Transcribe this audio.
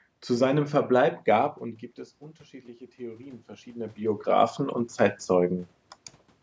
Zu seinem Verbleib gab und gibt es unterschiedliche Theorien verschiedener Biographen und Zeitzeugen.